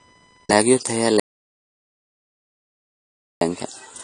Dalagyo tayo deegaanka.